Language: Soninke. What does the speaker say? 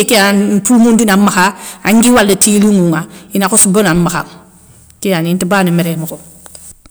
kéya mpoumoundina makha angui wala ti linŋou ŋa, inakhossi bona makha, kéyani inta bana méré mokho.